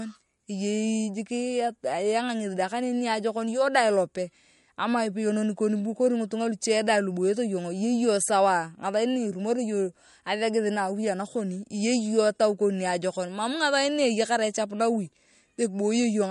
eyei jik kiyang’a ngethi dae kaneni niajokon iyong dae ilope ama epeyenom kon bu ama ngitunga lucho daang lu eboyete iyong iyei sawa ngathai na irumori athegith nawi anakon iyei iyong etau kon niajokon mam ngathain na ibuyo yong